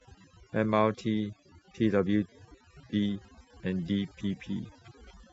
M R T P W D and D P P